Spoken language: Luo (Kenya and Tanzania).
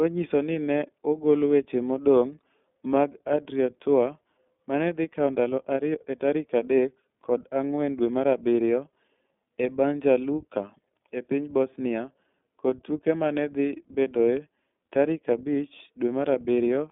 onyiso ni ne ogol weche modong' mag Adria Tour, ma ne dhi kawo ndalo ariyo e tarik adek kod ang'wen dwe mar abirio e Banja Luka, e piny Bosnia, kod tuke ma ne dhi bedoe e tarik abich dwe mar abiriyo